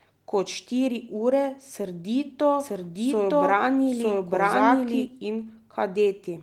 kot štiri ure, srdito so jo branili kozaki in kadeti.